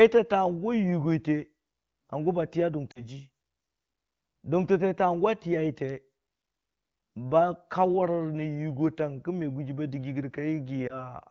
kaita hangʊ a yʊgoite hangʊ batiiya dʊngte jii, dʊngtəttə hangʊ tiiyai te ba kawʊr rə yʊgotang nyəng kə me gʊji ba yiigi